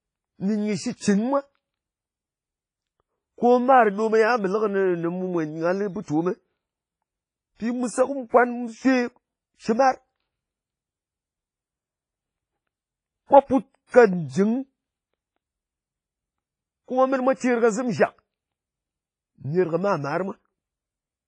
nɗin kɨ shitcɨn mwa, kō mar ɗom ɓe ye nga pò lɨ kɨnɨ, ko mwen ye nga lɨ́ butomɨ. Mpì mu se ku nkwan, mu shwe shɨ mar. Mwa put ka njɨng, ko mwa met mwa terkazɨm nshak ner kɨ mar-màr mwa.